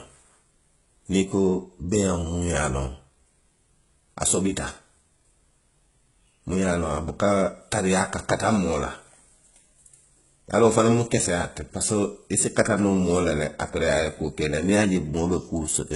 niŋ i ko beeyaŋo miŋ ye a loŋ a sobita. miŋ ye a loŋ a buka tariyaa ka kata moo la. i ye a loŋ fo fanaŋ mu keseyaa le ti. parisiko i si kata noo moo la, aperee a ye naa a ye kuu ke i la. Niŋ i ye a je moo be ku, kuu